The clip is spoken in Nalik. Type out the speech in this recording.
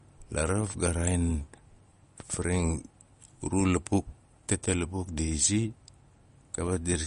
Laraf ga raain faring a ru lapuk tete lapuk di izi kawit di